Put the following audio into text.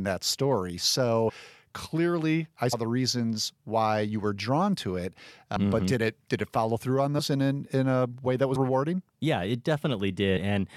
that story. So, Clearly, I saw the reasons why you were drawn to it, um, mm-hmm. but did it did it follow through on those in, in in a way that was rewarding? Yeah, it definitely did, and